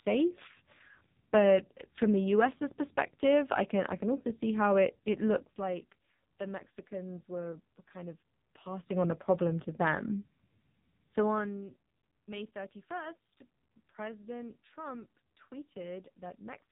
unsafe. But from the US's perspective, I can I can also see how it, it looks like the Mexicans were, were kind of passing on the problem to them. So on May 31st, President Trump tweeted that